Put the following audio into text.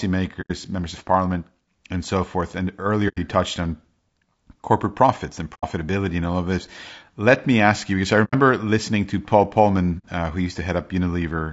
policymakers, members of parliament, and so forth. And earlier you touched on corporate profits and profitability and all of this. Let me ask you, because I remember listening to Paul Polman, uh, who used to head up Unilever,